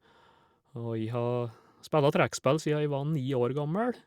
Og jeg har spella trekkspill sia jeg var ni år gammel.